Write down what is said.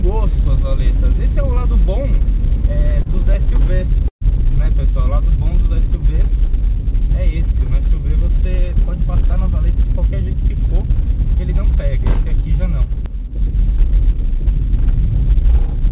gosto as valetas. Esse é o lado bom é, dos SUVs, né pessoal? O lado bom dos SUVs é esse. Um SUV você pode passar na valeta de qualquer jeito que for, ele não pega. Esse aqui já não.